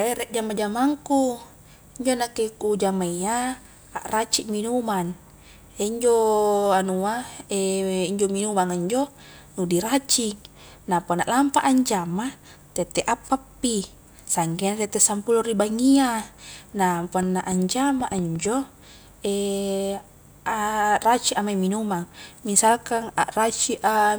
riek jama-jamangku, injo nakke ku jama iya akaracik minuman, injo anua minumanga injo nu di racik, na punna lampa a anjama tette appa pi sanggenna tette sampulo ri bangngia, na puna anjama a injo, akraci a mae minumang misalkan akraci a